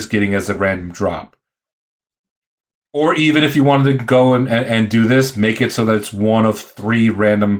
getting as a random drop. Or even if you wanted to go and, and, and do this, make it so that it's one of three random